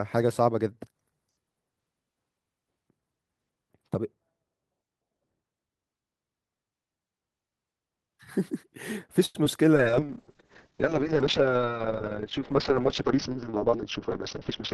حاجه صعبه جدا طب مفيش مشكله يا عم يلا بينا يا باشا نشوف مثلا ماتش باريس ننزل مع بعض نشوفه يا باشا مفيش